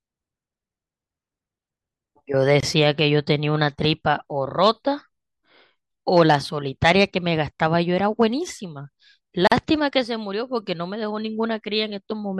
Yo decía que yo tenía una tripa o rota o la solitaria que me gastaba yo era buenísima. Lástima que se murió porque no me dejó ninguna cría en estos